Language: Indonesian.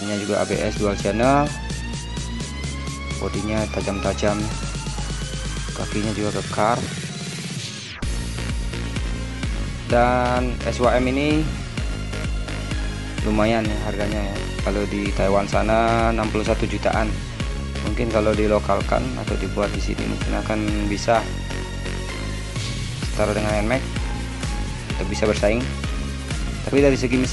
remnya juga ABS dual channel bodinya tajam-tajam kakinya juga kekar dan SWM ini lumayan ya harganya ya kalau di Taiwan sana 61 jutaan mungkin kalau dilokalkan atau dibuat di sini mungkin akan bisa setara dengan NMAX atau bisa bersaing tapi dari segi